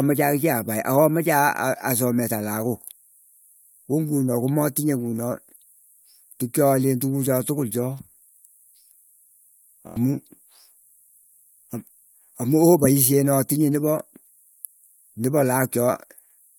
akamache akiche apai, akamache a- a- asomesan lakok, ku ng'uno komatinye ng'uno tuk chaale tukucho tukul cho, amu amu oo paishet natinye nepo nepo laak cho